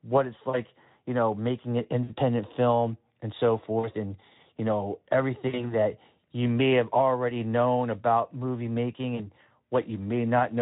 what it's like, you know, making an independent film and so forth and you know everything that you may have already known about movie making and what you may not